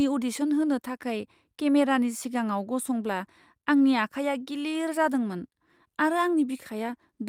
audition होनो थाखाय केमेरानि सिगाङाव गसंब्ला आंनि आखाइया गिलिर जादोंमोन आरो आंनि बिखाया